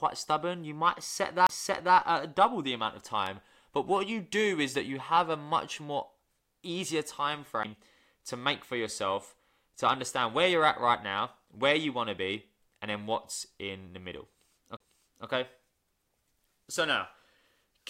quite stubborn, you might set that at double the amount of time. But what you do is that you have a much more easier time frame to make for yourself to understand where you're at right now, where you want to be, and then what's in the middle. Okay? So now,